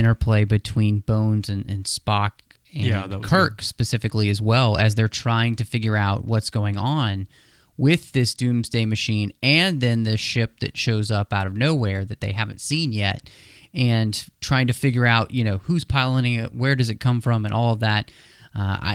interplay between Bones and, and Spock and yeah, Kirk good. specifically as well as they're trying to figure out what's going on with this doomsday machine and then the ship that shows up out of nowhere that they haven't seen yet and trying to figure out you know who's piloting it where does it come from and all of that uh, I,